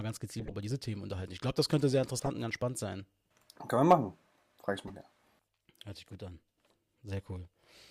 ganz gezielt über diese Themen unterhalten. Ich glaube, das könnte sehr interessant und ganz spannend sein. Können wir machen frage ich mal her. Hört sich gut an. Sehr cool.